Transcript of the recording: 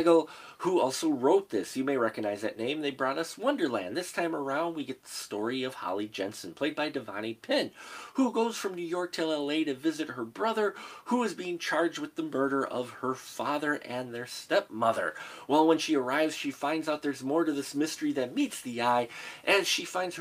who also wrote this. You may recognize that name. They brought us Wonderland. This time around, we get the story of Holly Jensen, played by Devanny Pinn, who goes from New York to L.A. to visit her brother, who is being charged with the murder of her father and their stepmother. Well, when she arrives, she finds out there's more to this mystery that meets the eye, and she she finds